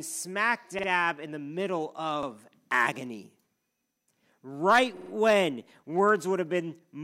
smack dab in the middle of agony, right when words would have been